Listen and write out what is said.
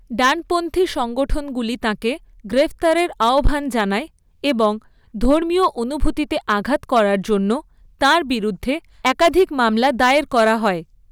ডানপন্থী সংগঠনগুলি তাঁকে গ্রেফতারের আহ্বান জানায় এবং ধর্মীয় অনুভূতিতে আঘাত করার জন্য তাঁর বিরুদ্ধে একাধিক মামলা দায়ের করা হয়।